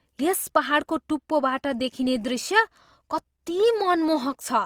यस पाहाडको टुप्पोबाट देखिने दृश्य कति मनमोहक छ!